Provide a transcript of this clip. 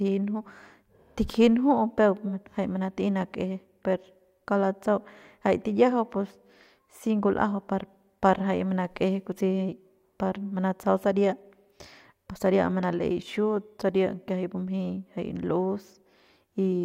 tikji nju'u jay peuk manat'ey nak'eje per kauk latsa'au jay tiyajau pus si ngul'ajau par jay par manak'eje kutse y par mantsajau saria pus saria manal'ey xiut saria kiajay bumjey jay l'us y